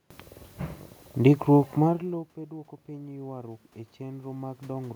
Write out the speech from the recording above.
Ndikruok mar lope dwoko piny ywarruok e chenro mag